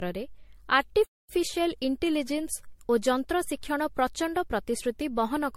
କ୍ଷେତ୍ରରେ artificial intelligence ଓ ଯନ୍ତ୍ର ଶିକ୍ଷଣ ପ୍ରଚଣ୍ଡ ପ୍ରତିଶ୍ରୁତି ବହନ